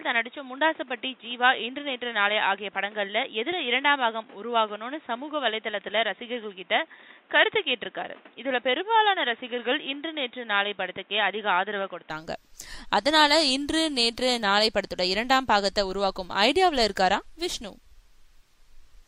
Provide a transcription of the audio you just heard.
தன் அடிச்ச முண்டாசப்பட்டி ஜீவா இன்று நேற்று நாளை ஆகிய படங்கள்ல எதிர இரண்டாம் பாகம் உருவாகணும்னு சமூக வலைதளத்துல ரசிகர்கள் கிட்ட கருத்து கேட்டிருக்காரு இதுல பெரும்பாலான ரசிகர்கள் இன்று நேற்று நாளை படத்துக்கே அதிக ஆதரவை கொடுத்தாங்க அதனால இன்று நேற்று நாளை படத்தோட இரண்டாம் பாகத்தை உருவாக்கும் ஐடியாவில் இருக்காரா விஷ்ணு